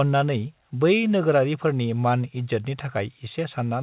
अन्नानै बै नोगोरारिफोरनि मान- इज्जदनि थाखाय एसे सानना